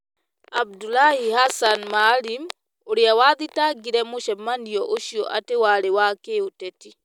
Abdullahi Hassan Maalim, ũrĩa wathitangire mũcemanio ũcio atĩ warĩ wa kĩũteti.